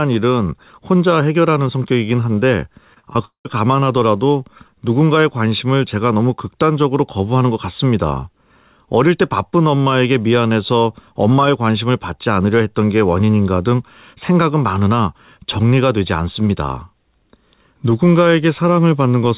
일은 혼자 해결하는 성격이긴 한데 아 그걸 감안하더라도 누군가의 관심을 제가 너무 극단적으로 거부하는 것 같습니다. 어릴 때 바쁜 엄마에게 미안해서 엄마의 관심을 받지 않으려 했던 게 원인인가 등 생각은 많으나 정리가 되지 않습니다. 누군가에게 사랑을 받는